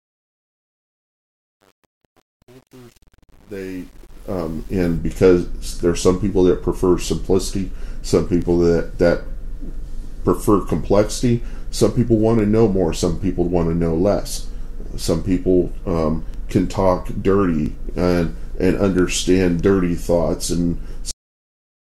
that because of people's cultures, they um, and because there are some people that prefer simplicity, some people that that prefer complexity. Some people want to know more. Some people want to know less. Some people um, can talk dirty and and understand dirty thoughts and some